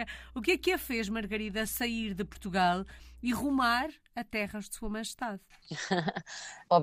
O que é que a fez, Margarida, sair de Portugal e rumar a terras de Sua Majestade?